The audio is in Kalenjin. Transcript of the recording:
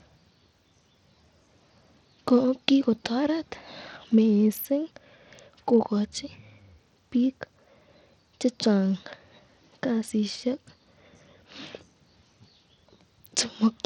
ko kikotoret mising kokochi bik chechang kasisyek